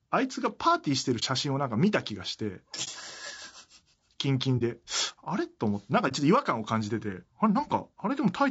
あいつがパーティーしてる写真をなんか見た気がしてキンキンで、あれと思って、なんかちょっと違和感を感じてて、あれなんか、あれでもタイ